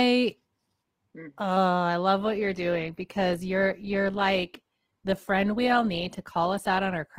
I oh, I love what you're doing because you're you're like the friend we all need to call us out on our